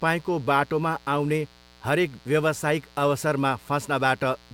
तपाईँको बाटोमा आउने हरेक व्यवसायिक अवसरमा फस्नबाट